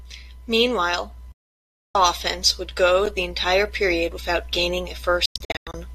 Meanwhile, offense would go the entire period without gaining a first down.